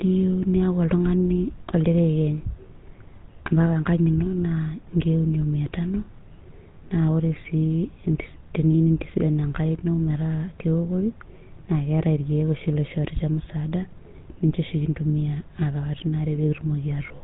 teniyieu niyaku oltungani olterekeny ampaka enkang ino naa inkeek uni omiya tano, naa ore sii tiniyieu nintisidan enkare ino metaa kewokoi, naa keetae ilkeek oshi loishori temusaada, niche oshi kindumiya apik atua inare pee kitum atook.